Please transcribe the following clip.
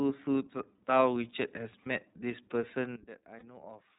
Tsu Tau Richard has met this person that I know of